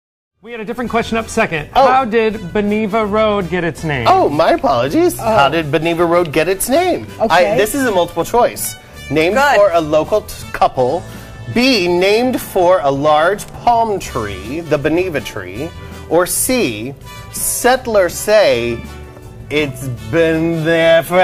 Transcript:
We had a different question up second. Oh. How did Beneva Road get its name? Oh, my apologies. Oh. How did Beneva Road get its name? Okay. I, this is a multiple choice. Named Good. for a local couple. B, named for a large palm tree, the Beneva tree. Or C, settlers say it's been there